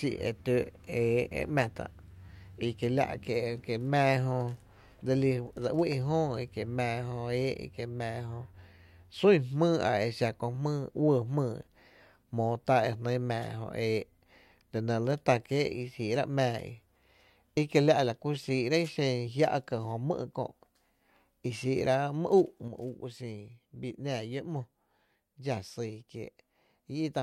xíi’ e tǿǿ’ e ‘má tá’ i kiela’ kie’ mⱥⱥ jö dse lí dse uï’ jöö, ekie’ mⱥⱥ jö eé´’ e kie’ mⱥⱥ jö sún jmýý exa köö jmýý, uɇɇ jmýý jní tá’ mⱥⱥ Jö e éé’ la nɇ re lɇ tá kiéé’ i xíí’rá’ ‘mⱥⱥ i, ekiela’ lakú i xii´ráá’ i xen jia’ ka jö mý’ kö’ i xii´r’a’a my ú’ xin, i i tá’ jö